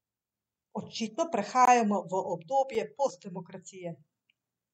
Očitno prehajamo v obdobje postdemokracije.